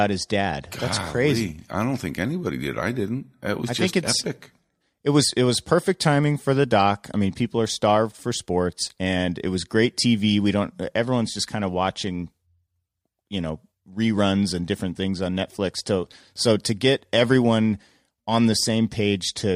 his dad golly, that's crazy i don't think anybody did i didn't it was I just epic it was it was perfect timing for the doc. I mean, people are starved for sports, and it was great TV. We don't everyone's just kind of watching, you know, reruns and different things on Netflix. To, so to get everyone on the same page to